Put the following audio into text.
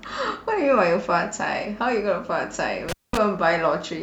what you mean by you 发财 how you going to 发财 we even buy lottery